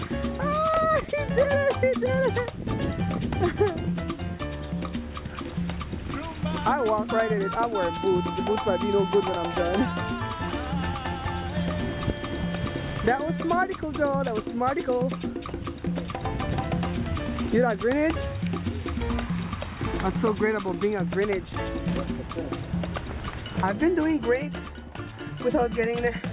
oh, he did it, he did it. I walk right in it. I wear boots. The boots might be no good when I'm done. That was Smarticle, Joe. That was Smarticle. You're a Greenwich? That's so great about being a Greenwich. I've been doing great without getting